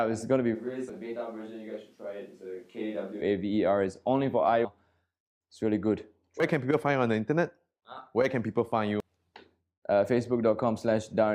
it's going to be really the beta version. You guys should try it. It's a K W A V E R. It's only for iOS now. It's really good. Where can people find you on the internet? Huh? Where can people find you Uh, Facebook.com slash Dharni